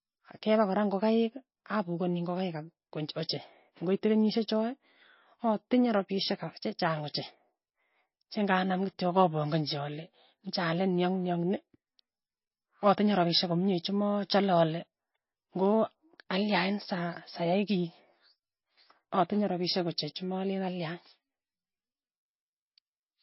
kepa kora ngokaik, apukani ing'okaik ap konch ochei, ng'oite kenyishek choe, atinye ropishek kap chechang ochei, chenganam kityok apang'anchi ale mache aale ni ak ni ak ni, atinye rapishek komie chemachole ale ng'o alyain sa sa yai kii, atinye rapishek ochei chimaleen alyain.